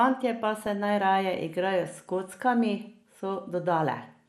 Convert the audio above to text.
Fantje pa se najraje igrajo s kockami, so dodale.